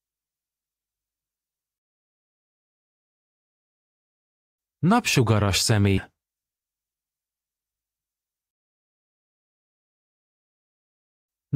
Napsugaras személyiséged van.